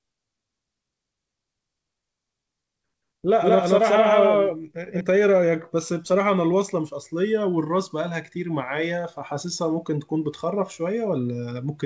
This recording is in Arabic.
لا انا بصراحة انت ايه رأيك بس بصراحة انا الوصلة مش اصلية والراس بقالها كتير معايا فحاسسها ممكن تكون بتخرف شوية ولا ممكن